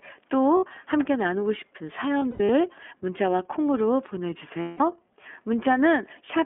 또 함께 나누고 싶은 사연들 문자와 콩으로 보내주세요. 문자는 샵